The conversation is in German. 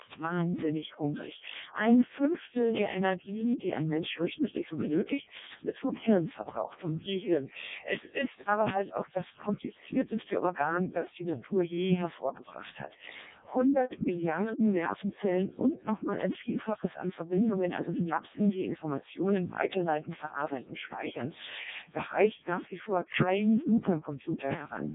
ist wahnsinnig hungrig. Ein Fünftel der Energie, die ein Mensch durchschnittlich so benötigt, wird vom Hirn verbraucht, vom Gehirn. Es ist aber halt auch das komplizierteste Organ, das die Natur je hervorgebracht hat. 100 Milliarden Nervenzellen und nochmal ein Vielfaches an Verbindungen, also Synapsen, die Informationen weiterleiten, verarbeiten, speichern. Da reicht nach wie vor kein Supercomputer heran.